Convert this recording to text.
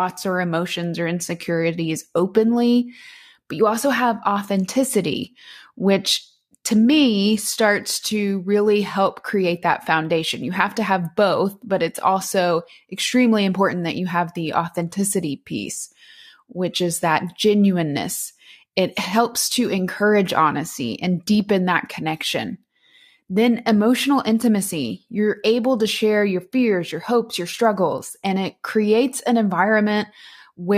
or emotions or insecurities openly. But you also have authenticity, which to me starts to really help create that foundation. You have to have both, but it's also extremely important that you have the authenticity piece, which is that genuineness. It helps to encourage honesty and deepen that connection. Then emotional intimacy. You're able to share your fears, your hopes, your struggles, and it creates an environment where